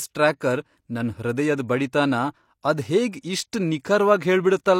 Tracker ನನ್ ಹೃದಯದ್ ಬಡಿತನ ಅದ್ಹೇಗ್ ಇಷ್ಟ್ ನಿಖರ್ವಾಗ್ ಹೇಳ್ಬಿಡತ್ತಲ!